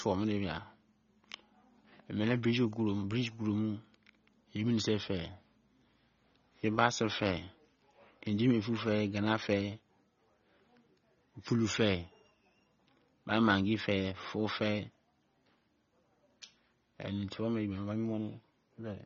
tuo mine ba. bridge koro mu. yebose fei igbasa fei, idemfen fei igene fei. pulo fei. maggi fei fon. fei, yetwo mine ye wonu.